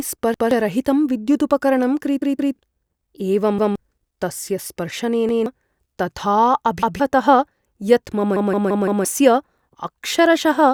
भूमिस्पर्शरहितं विद्यु्दुपकरणं क्रीतवान्। एवं तस्य स्पर्शनेन तथा अभिहतः यत् मम जीवनस्य अक्षरशः